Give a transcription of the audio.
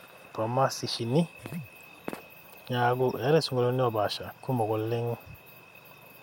tomasishini niaku eetae isinkolioni opaasha kumok oleng